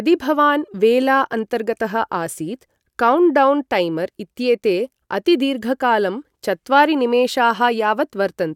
यदि भवान् वेला अन्तर्गतः आसीत्, कौण्ट्डौन् टैमर् इत्येते अति दीर्घकालं चत्वारि निमेषाः यावत् वर्तन्ते।